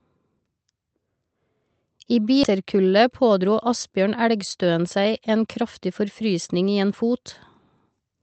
I bitende vinterkulde pådro Asbjørn Elgstøen seg en kraftig forfrysning i en fot.